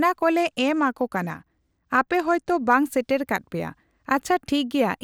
ᱚᱱᱟ ᱠᱚᱞᱮ ᱮᱢ ᱟᱠᱚ ᱠᱟᱱᱟ ᱾ᱟᱯᱮ ᱦᱚᱭᱛᱚ ᱵᱟᱝ ᱥᱮᱴᱮᱨ ᱠᱟᱫ ᱯᱮᱭᱟ ᱟᱪᱪᱷᱟ ᱴᱷᱤᱠ ᱜᱮᱭᱟ